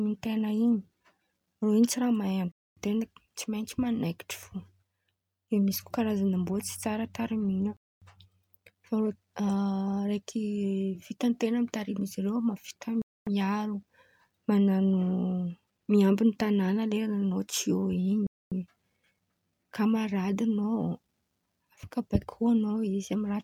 tarimian-ten̈a in̈y, irô tsy raha mahay an-ten̈a tsy maintsy manaikitry fo. De misy koa karazan̈a amboa tsy tsara tarimian̈a fa irô raiky vitan-ten̈a mitarimo izy irô mavita miaro, man̈ano miambin̈y tan̈àna leran̈y an̈ao tsy eo in̈y, kamaradin̈ao, afaka bakoin̈ao izy amy raha